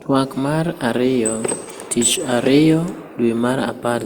Twak mar 2: Tich Ariyo, dwe mar apar